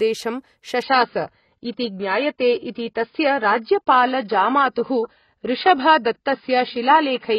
शशास इति ज्ञायते इति तस्य राज्यपालजामातुः ऋषभदत्तस्य शिलालेखैः